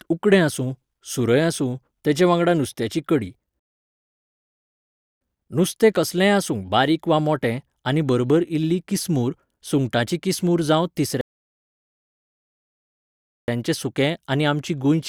उकडें आसूं ,सुरय आसूं तेचे वांगडा नुस्त्याची कडी. नुस्तें कसलेंय आसूं बारीक वा मोटें आनी बरबर इल्ली किसमूर, सुंगटांची किसमूर जांव तिसऱ्यांचें सुकें आनी आमची गोंयची